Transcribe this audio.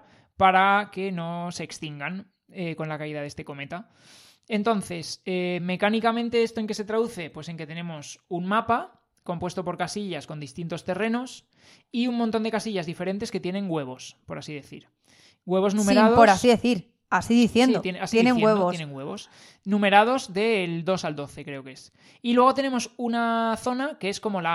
para que no se extingan eh, con la caída de este cometa. Entonces, mecánicamente esto en qué se traduce? Pues en que tenemos un mapa compuesto por casillas con distintos terrenos y un montón de casillas diferentes que tienen huevos, por así decir. Huevos numerados. por así decir. Así diciendo. tienen huevos. Tienen huevos. Numerados del 2 al 12, creo que es. Y luego tenemos una zona que es como la